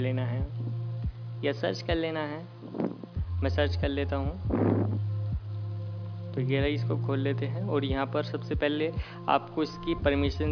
लेना है या सर्च कर लेना है मैं सर्च कर लेता हूँ तो ये रही इसको खोल लेते हैं और यहाँ पर सबसे पहले आपको इसकी परमिशन